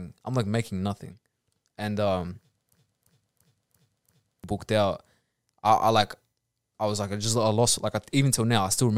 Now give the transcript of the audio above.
I'm like making nothing, and um, booked out. I, I like I was like, I just I lost like I, even till now I still